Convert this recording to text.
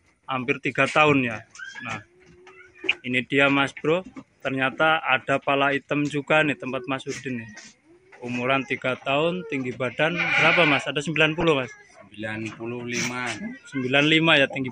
hampir tiga tahun ya nah ini dia mas bro ternyata ada pala hitam juga nih tempat mas Udin nih umuran 3 tahun tinggi badan berapa mas ada 90 mas 95 95 ya tinggi